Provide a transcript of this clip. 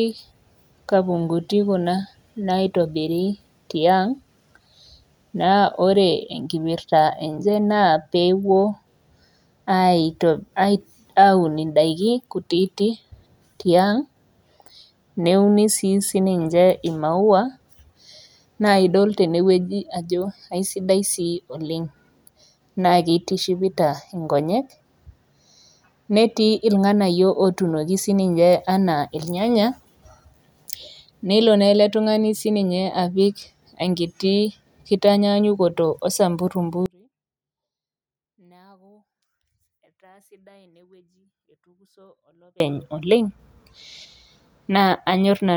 kapongoti kuna naitobiri tiang naa ore enkipirta enche naa peepuo aito aun indaiki kutiti tiang neuni sii sininche imaua naidol tenewueji ajo aisidai sii oleng naa keitishipita inkonyek netii ilng'anayio otunoki sininche anaa ilnyanya nelo naa ele tung'ani sininche apik enkiti kitanyanyukoto osamburimburi olopeny oleng naa anyorr